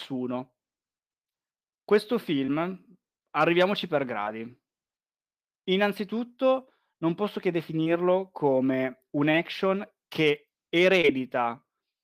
Nessuno. Questo film, arriviamoci per gradi. Innanzitutto, non posso che definirlo come un action che eredita